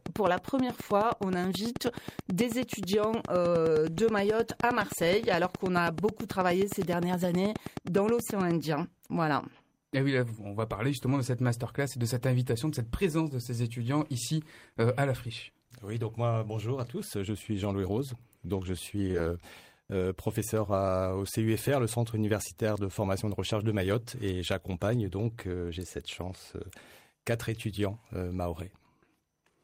Pour la première fois, on invite des étudiants de Mayotte à Marseille alors qu'on a beaucoup travaillé ces dernières années dans l'océan Indien. Voilà. Et eh oui, on va parler justement de cette masterclass et de cette invitation, de cette présence de ces étudiants ici euh, à la friche. Oui, donc moi, bonjour à tous, je suis Jean-Louis Rose, donc je suis euh, euh, professeur au CUFR, le Centre universitaire de formation de recherche de Mayotte, et j'accompagne donc, j'ai cette chance, quatre étudiants maorais.